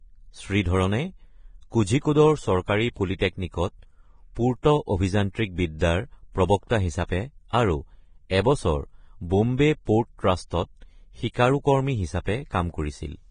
শ্ৰীধৰণে কোঝিকোডৰ চৰকাৰী পলিটেকনিকত পূৰ্ত অভিযান্ত্ৰিক বিদ্যাৰ প্ৰবক্তা হিচাপে আৰু এবছৰ বম্বে প’ৰ্ট ট্ৰাষ্টত শিকাৰুকৰ্মী হিচাপে কাম কৰিছিল।